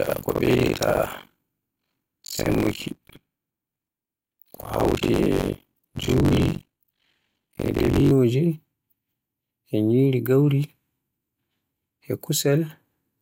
ko ɓeydanta sembuuki ko hawti e juri, e debinoje, ñyiri gawri, e kusel,